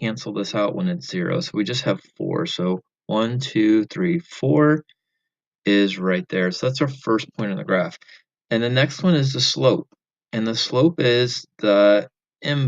cancel this out when it's 0. So we just have 4. So 1, 2, 3, 4 is right there. So that's our first point on the graph. And the next one is the slope. And the slope is the m